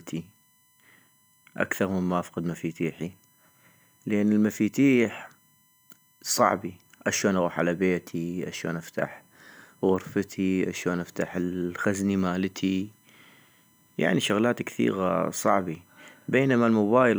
مالتي اكثغ مما افقد مفيتيحي - لانو المفيتيح صعبي ، اشون اغوح على بيتي ؟ اشون افتح غرفتي؟ اشون افتح الخزني مالتي ؟ ،يعني شغلات كثيغة صعبي - بينما الموبايل